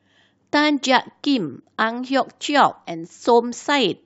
Tan Jiak Kim Ang Hiong Chiok and Som Said